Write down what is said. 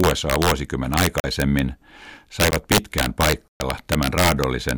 USA vuosikymmen aikaisemmin, saivat pitkään paikkailla tämän raadollisen